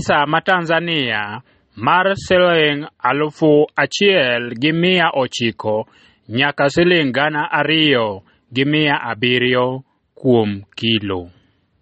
pesa ma Tanzania mar shiling alufu achiel gi mia ochiko nyaka shiling gana ariyo gi mia abiriyo kuom kilo